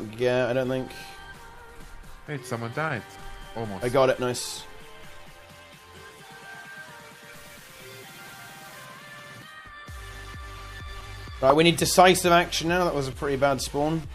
get, I don't think. Hey, someone died. Almost. I got it, nice. Right, we need decisive action now. That was a pretty bad spawn.